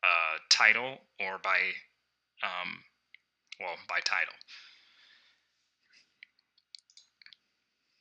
uh, title or by, um, well, by title.